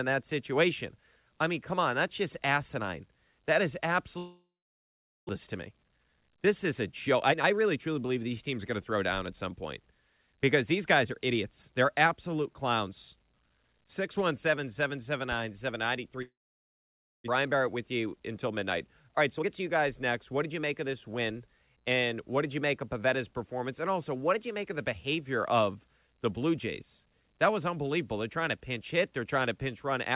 in that situation. I mean, come on, that's just asinine. That is absolutely to me. This is a joke. I, I really truly believe these teams are going to throw down at some point because these guys are idiots. They're absolute clowns. 617 779 7937, Brian Barrett with you until midnight. All right, so we'll get to you guys next. What did you make of this win? And what did you make of Pivetta's performance? And also, what did you make of the behavior of the Blue Jays? That was unbelievable. They're trying to pinch hit. They're trying to pinch run